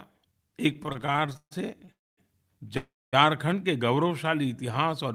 एक प्रकार से झारखंड के गौरवशाली इतिहास और